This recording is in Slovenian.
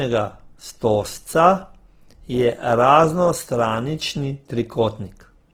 stožca je raznostranični trikotnik.